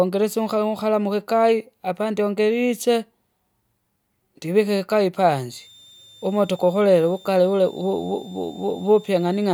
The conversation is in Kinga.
jikongelesya unkala unkala mukikai apandyongerisye, ndivike ikai panzi umoto kohulela uvukale wule vu- vu- vu- vu- vupya ng'anig'ani,